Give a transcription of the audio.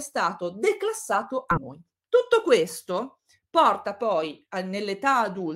stato declassato noi. Tutto questo porta poi a, nell'età